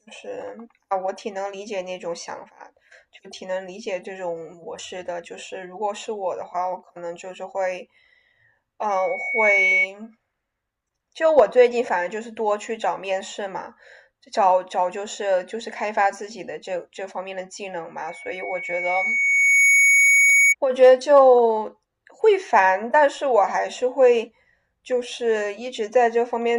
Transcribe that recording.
是啊，我挺能理解那种想法，就挺能理解这种模式的。就是如果是我的话，我可能就是会，嗯，会，就我最近反正就是多去找面试嘛，找找就是就是开发自己的这这方面的技能嘛，所以我觉得。我觉得就会烦，但是我还是会，就是一直在这方面